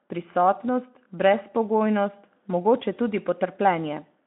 prisotnost, brezpogojnost, mogoče tudi potrpljenje.